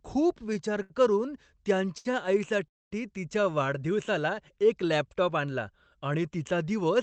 खूप विचार करून त्यांच्या आईसाठी तिच्या वाढदिवसाला एक लॅपटॉप आणला आणि तिचा दिवस